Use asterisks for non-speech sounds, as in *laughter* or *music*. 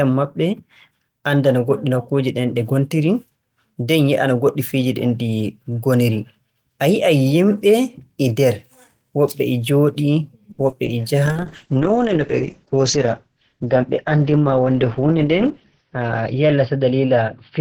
maɓɓe. Annda no goɗɗe nokkuuje ɗen ɗe ngontiri. Nden yi'a no goɗɗi fiiji ɗin ɗi ngoniri. A yi'ay yimɓe e nder woɓɓe njooɗii woɓɓe e njaha, noone no ɓe koosiraa. Ngam ɓe anndin ma wonnde huunde nden, *hesitation* yalla ta daliila